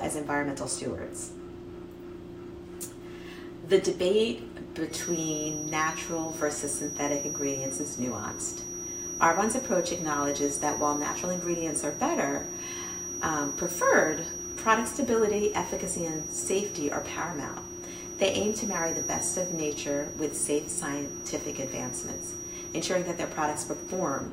as environmental stewards. The debate between natural versus synthetic ingredients is nuanced. Arbonne's approach acknowledges that while natural ingredients are better, um, preferred, product stability, efficacy, and safety are paramount. They aim to marry the best of nature with safe scientific advancements, ensuring that their products perform